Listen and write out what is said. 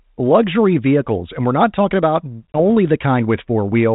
luxury vehicles. And we're not talking about only the kind with four wheels.